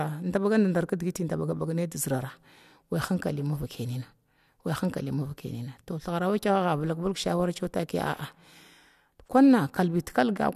indabadar kidgiti inda babag dizərava wai hinkali mavakai nina wai hinkali mavakain nina, thigava wakagaga vilak vilga shawar taki a'a kunna kalbi di kalga